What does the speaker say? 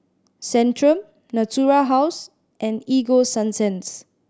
Centrum Natura House and Ego Sunsense